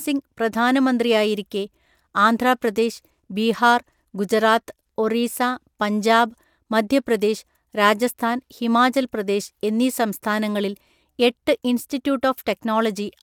സിംഗ് പ്രധാനമന്ത്രിയായിരിക്കെ ആന്ധ്രാപ്രദേശ്, ബീഹാർ, ഗുജറാത്ത്, ഒറീസ, പഞ്ചാബ്, മധ്യപ്രദേശ്, രാജസ്ഥാൻ, ഹിമാചൽ പ്രദേശ് എന്നീ സംസ്ഥാനങ്ങളിൽ എട്ട് ഇൻസ്റ്റിറ്റ്യൂട്ട് ഓഫ് ടെക്നോളജി